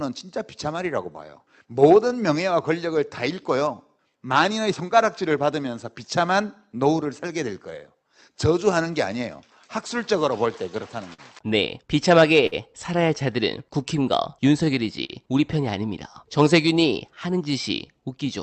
진짜 비참하리라고 봐요. 모든 명예와 권력을 다 잃고요. 만인의 손가락질을 받으면서 비참한 노후를 살게 될 거예요. 저주하는 게 아니에요. 학술적으로 볼 때 그렇다는 거예요. 네, 비참하게 살아야 할 자들은 국힘과 윤석열이지 우리 편이 아닙니다. 정세균이 하는 짓이 웃기죠.